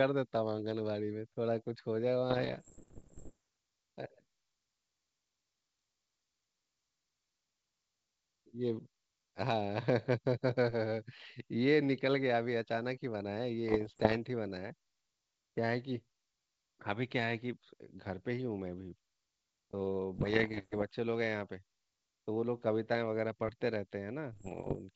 कर देता हूँ आंगनबाड़ी में थोड़ा कुछ हो जाए वहाँ यार ये हाँ ये निकल गया अभी अचानक ही बना है ये इंस्टेंट ही बना है क्या है कि अभी क्या है कि घर पे ही हूँ मैं भी तो भैया के के बच्चे लोग हैं यहाँ पे तो वो लोग कविताएं वगैरह पढ़ते रहते हैं ना वो उनकी